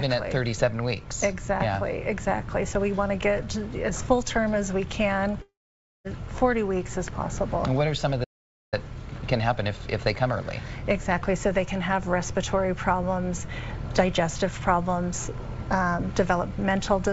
even at 37 weeks. Exactly, yeah. exactly. So we want to get as full term as we can, 40 weeks as possible. And what are some of the that can happen if, if they come early. Exactly, so they can have respiratory problems, digestive problems, um, developmental